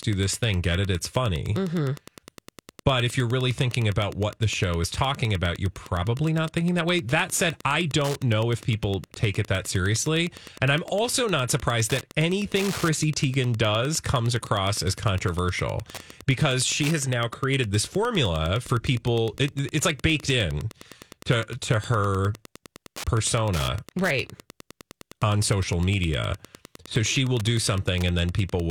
do this thing. Get it? It's funny. Mm-hmm. But if you're really thinking about what the show is talking about, you're probably not thinking that way. That said, I don't know if people take it that seriously. And I'm also not surprised that anything Chrissy Teigen does comes across as controversial because she has now created this formula for people. It, it's like baked in to, to her persona. Right. On social media. So she will do something and then people